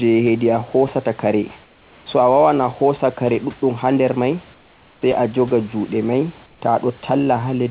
jee hede a hoosata kare so awaawan a hoosa kare dhuddhum hander mei sai a jogha jode mei toh a don tella haa